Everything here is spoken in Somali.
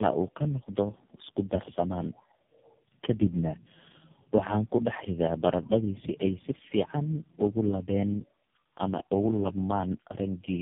ilaa uu ka noqdo isku darsamaan. Kadibna waxaan ku dhex ridaa baradhadii si ay si fiican ugu labeen ama ugu labmaan rangi